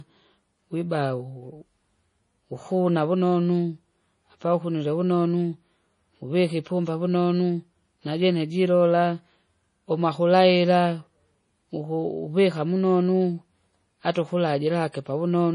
wibau uhuna vunonu, apaukunile vunonu, uvike ipumba vunonu, najene jilora, umakulaila, ukuvika munonu ataukula jirake pavunonu,